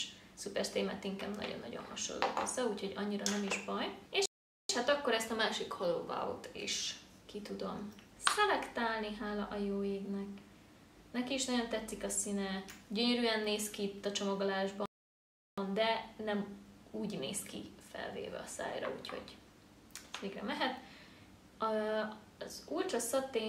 szupersztémet inkább nagyon-nagyon hasonló hozzá, úgyhogy annyira nem is baj. És hát akkor ezt a másik Hollow is ki tudom szelektálni, hála a jó égnek. Neki is nagyon tetszik a színe, gyönyörűen néz ki itt a csomagolásban, de nem úgy néz ki felvéve a szájra, úgyhogy végre mehet. Az Ultra Satin,